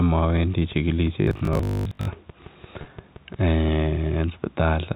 awendi chikilisiet nebo borto en sipitali